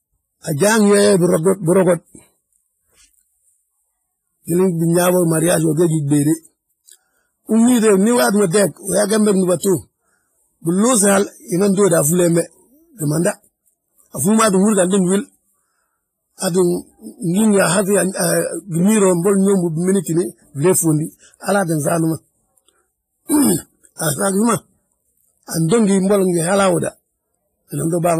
Ajaa nyaa ye birogod, gwili binyaa bo mariyas wo, ge gí gbéede, unñine ndi waati ma teeg. Uyaa gembe gdúbatu, uluus hal hi ma ntóodi afúli hembe, gimanda; Afúli maa ttin húri ganti ngi wil, aa tti ngi nga a haŧi yaa, gimiiro mbo ñommu binbinitini, flee ffondi. Halaa tti saanti ma aŧagi ma anto mboli ngi hala awoda, binan to baa